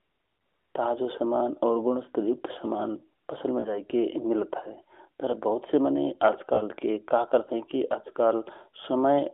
ताजो समान और गुणस्तरयुक्त समान पसलमे जाइके मिलत हए । पर बहुत से मनै आज काल का करत हए कि आज काल